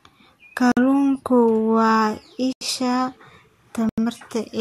Kalluunku waa isha tamarta ee